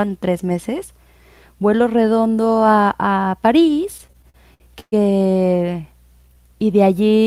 tres meses, vuelo redondo a, a París, que, y de allí